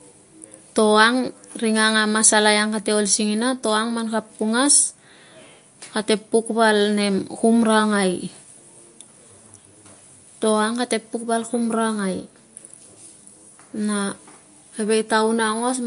To ang ring ang a masalai ang kate ol singina, to ang man ka pungas, kate puk val nem kumrangai. To ang kate puk val kumrangai na keve taun aungos